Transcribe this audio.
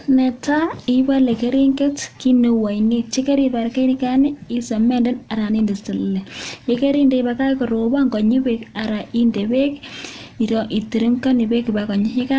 Netai ibale keringet kineu ainet ak yekaribal keringet nigan isemenden anan inde selele yekarinde ibakach korobon konyi bek anan inde bek iterektai bek Koba konyi ak